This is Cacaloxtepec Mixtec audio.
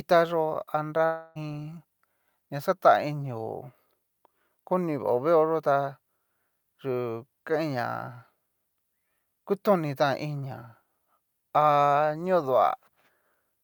itá yo'o a nra iin na xatainio, konivao vée'o yó tá yú kain ñá, kutoni tan inia a. ñodoa